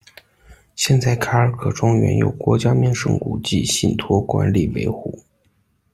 现在卡尔克庄园由国家名胜古迹信托管理维护。